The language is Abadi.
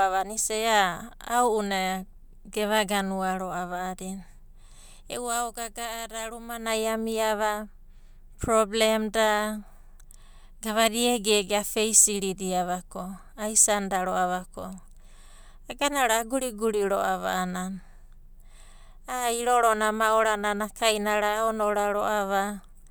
ro'ava a'ana isa'i a'a ao'una geva ganua ro'ava a'adina. E'u aogaga'ada rumanai amiava, problem sina'ada da, gavada egege face koanidava ridiava ko, agana ro'ava aguriguri a'anana a'a irorona maorana akaina ra, aono ra ro'ava a'ana,